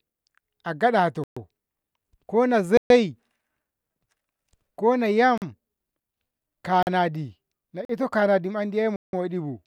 a gadato kona zai kona yam kanadi na ito kanadi an aiy moɗibu